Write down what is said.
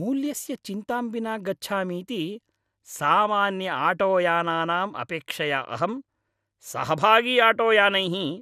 मूल्यस्य चिन्तां विना गच्छामीति सामान्यआटोयानानाम् अपेक्षया अहं सहभागीआटोयानैः